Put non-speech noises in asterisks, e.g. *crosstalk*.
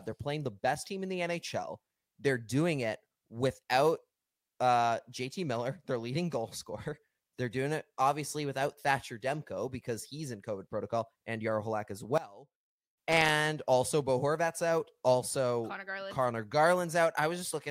they're playing the best team in the NHL they're doing it without uh JT Miller *laughs* their leading goal scorer they're doing it obviously without Thatcher Demko because he's in COVID protocol and Yaro Halak as well and also Bo Horvat's out. Also Connor Garland. Connor Garland's out. I was just looking